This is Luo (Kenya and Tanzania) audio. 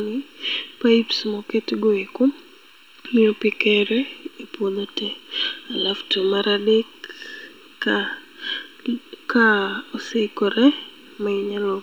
ni pipes go oket go eko miyo pi kere e puodho tee alaf to mar adek ka kaose ikore ma inyalo